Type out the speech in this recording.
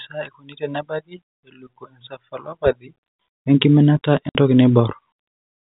sa eikoni tenebaki eleukoencephalopathy oenkiminata entoki naibor?